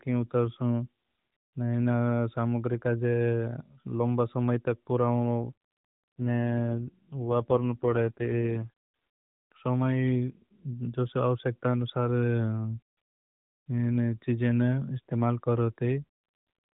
वापिस। पूछे नै ना समग्रिका जय चे लम्बा सामी टीके नै पुरा। उनको नी वेपर ने पदे ते जो सामी ने अवेस्क्ता अनुसर। चिज़े ने इस्तेमाल क्रे चे